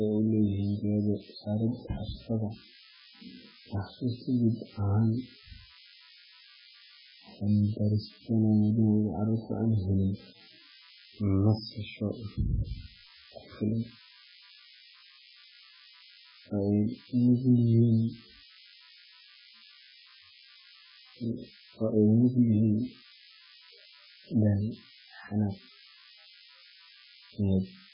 ay u leeyihiin diiradda saaridda casharrada, iyo xasuusta guud ahaan. Cilmi baarisyo badan ayaa muujinaya in carruurta aan helin nasasho kugu filan ay u nugul yihiin daal, xanaaq, niyad